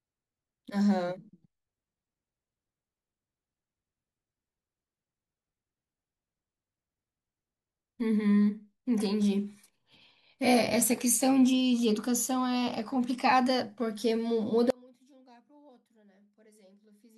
Aham. Uhum. Entendi. É, essa questão de, de educação é, é complicada porque mu- muda